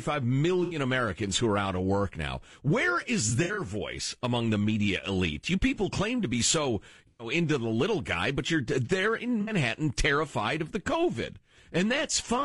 million Americans who are out of work now. Where is their voice among the media elite? You people claim to be so, into the little guy, but you're there in Manhattan terrified of the COVID. And that's